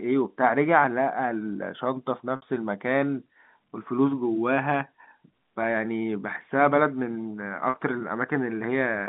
ايه وبتاع رجع لقى الشنطه في نفس المكان والفلوس جواها فيعني بحسها بلد من اكتر الاماكن اللي هي